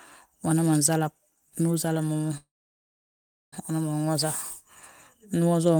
Uman salab, ndu usalab ma mo uman wosa ndu uwosa ma